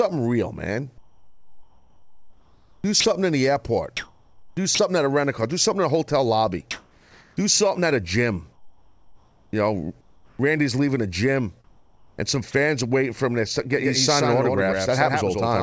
something real, man. Do something in the airport. Do something at a rental car. Do something in a hotel lobby. Do something at a gym. You know, Randy's leaving a gym, and some fans are waiting for him. To he's signing autographs. That happens all the time.